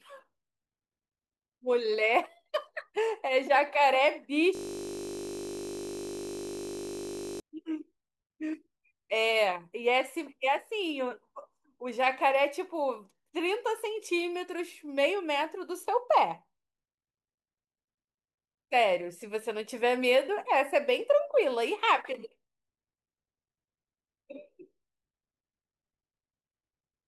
Mulher é jacaré bicho É, e é, assim, é assim, o, o jacaré é tipo 30 centímetros, meio metro do seu pé. Sério, se você não tiver medo, essa é bem tranquila e rápida.